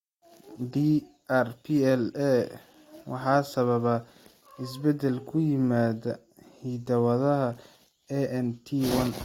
DRPLA waxaa sababa isbeddel ku yimaadda hidda-wadaha ATN1.